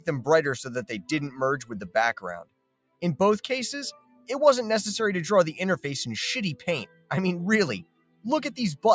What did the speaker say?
them brighter so that they didn't merge with the background. In both cases, it wasn't necessary to draw the interface in shitty paint. I mean, really. Look at these